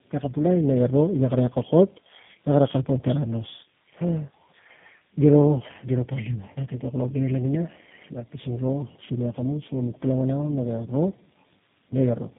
tak kapulai gara e, e kokot kara kalapang tarag ano. Giro, giro nak etok lo ge logina, nak pising ro, e kamus, wo nau naga ro ne garo,